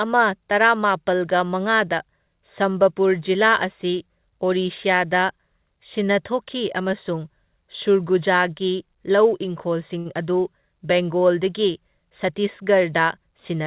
ꯑꯃ ꯇꯔꯥꯃꯥꯄꯜꯒ ꯃꯉꯥꯗ ꯁꯝꯕꯄꯨꯔ ꯖꯤꯂꯥ ꯑꯁꯤ ꯑꯣꯔꯤꯁ꯭ꯌꯥꯗ ꯁꯤꯟꯅꯊꯣꯛꯈꯤ ꯑꯃꯁꯨꯡ ꯁꯨꯔꯒꯨꯖꯥꯒꯤ ꯂꯧ ꯏꯪꯈꯣꯜꯁꯤꯡ ꯑꯗꯨ ꯕꯦꯡꯒꯣꯜꯗꯒꯤ ꯁꯠꯇꯤꯁꯒꯔꯗ